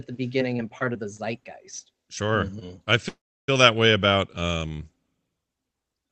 at the beginning and part of the zeitgeist sure mm-hmm. i feel that way about um...